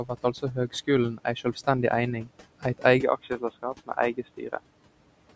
av vert altså høgskulen ei sjølvstendig eining , eit eige aksjeselskap med eige styre.